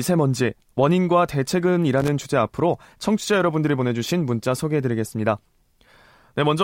미세먼지, 원인과 대책은이라는 주제 앞으로 청취자 여러분들이 보내주신 문자 소개해드리겠습니다. 네, 먼저